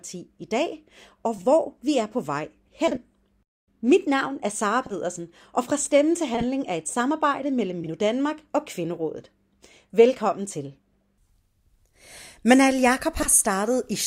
i dag, og hvor vi er på vej hen mit navn er Sara Pedersen, og fra stemme til handling er et samarbejde mellem Minu Danmark og Kvinderådet. Velkommen til. Manal Jakob har startet